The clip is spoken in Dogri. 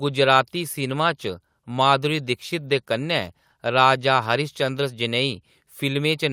गुजराती सिनेमा च माधुरी दीक्षित दे कन्नै राजा हरीश चंद्र जनेही फिल्में च